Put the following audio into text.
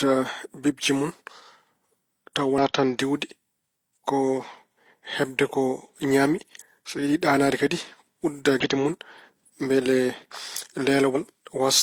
bibje mun taw wonaa tan diwde ko heɓde ko ñaami. So yiɗii ɗanaade kadi udda gite mun mbele leelewal waasa